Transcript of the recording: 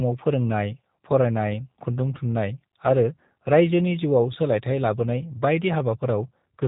फोरोंनाय, फरायनाय, खुन्दुं थुननाय आरो राइजोनि जिउआव सोलायथाय लाबोनाय बायदि हाबाफोराव